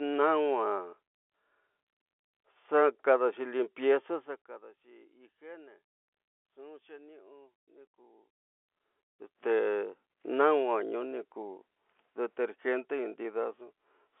ñnuwa, xakadaxi limpieza, kadaxi ña feiene ñxu xeniu ñi te este ñanuwa ññu ñku detergente ñndida ñxu